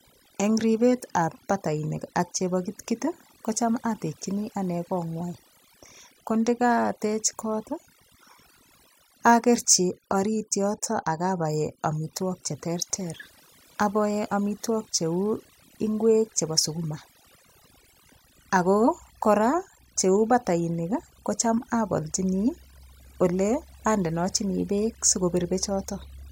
Eng' ribetab batainik ak chebokitkit kocham atekchini ane kong'wai ko ndikatwch kot akerchi orit yoto akabae omitwok cheterter aboe omitwok cheu ng'wek chebo sukuma ako kora cheu batainik kocham abolchini ole andenochini beek sikobir bechoto